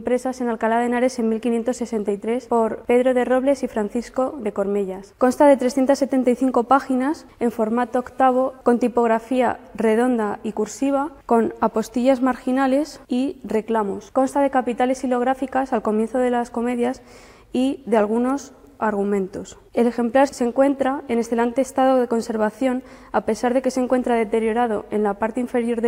impresas en Alcalá de Henares en 1563 por Pedro de Robles y Francisco de Cormellas. Consta de 375 páginas en formato octavo, con tipografía redonda y cursiva, con apostillas marginales y reclamos. Consta de capitales hilográficas al comienzo de las comedias y de algunos argumentos. El ejemplar se encuentra en excelente estado de conservación a pesar de que se encuentra deteriorado en la parte inferior